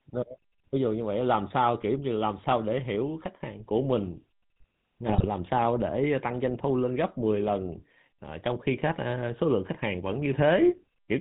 Nó- ví dụ như vậy làm sao kiểu như làm sao để hiểu khách hàng của mình à, làm sao để tăng doanh thu lên gấp mười lần à, trong khi khách à, số lượng khách hàng vẫn như thế kiểu